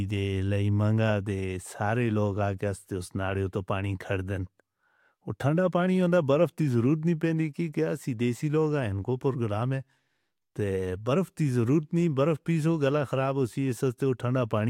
دے۔ لیمنگہ دے۔ سارے لوگ آگے اس نالے تو پانی کھردن۔ وہ تھنڈا پانی ہوندا برف دی ضرورت نہیں پینڈی۔ دیسی لوگ ہیں ان کو پرگرام ہے۔ برف دی ضرورت نہیں۔ برف پیزو گلہ خراب ہوتی ہے۔ اس وقت تھنڈا پانی